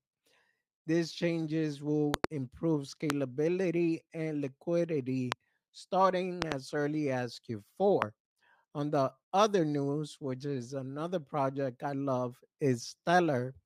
These changes will improve scalability and liquidity starting as early as Q4. On the other news, which is another project I love, is Stellar.